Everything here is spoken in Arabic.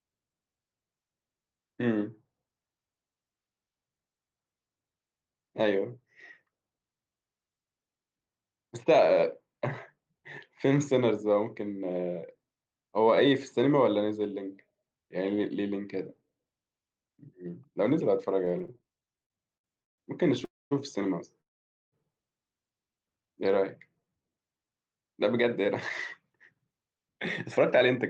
امم ايوه بس لا، فيلم سينرز ده ممكن آه، هو ايه في السينما ولا نزل لينك يعني ليه ليه لينك كده مم. لو نزل هتفرج عليه ممكن نشوفه في السينما اصلا ايه رايك لا بجد ايه رايك اتفرجت عليه انت